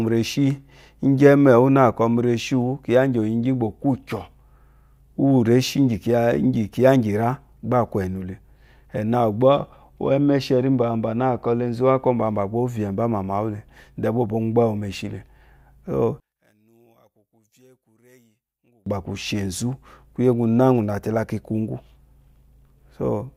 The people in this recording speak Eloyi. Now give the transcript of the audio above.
mu reshí íŋgyì ɛ́mɛ́ɛ wú nâ kɔ mu reshíi wú, kyiya íŋgyì o yi ŋgyí gbà o kwú úkyɔ̀, íyì réshí íŋgyì kyiya, íŋgyì kyiya íŋgyì ìrá, gbá a kwu ɛ̀nu le. Ɛ̀nu àwù gbá, kwó ɛ́mɛ́shɛrí mbàambà nǎ kɔ la enzuákɔ́ mbàambà gbá ó vyɛ̀ mbámà mawú le, dɛ gbá ò bɔ́ɔ mgbɛ́ wu meshí le. ɛ̀nu, a kwu kwuvyé kwureyi úŋgwù gbà kwu she nzú kwúyé úŋgwunáŋgwuná te la ki kwu ŋgwú. So